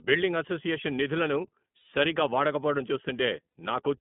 building association నిధులను సరిగా వాడకపోవడం చూస్తుంటే నాకు